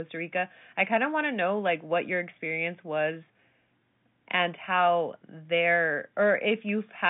costa rica i kind of want to know like what your experience was and how there or if you've had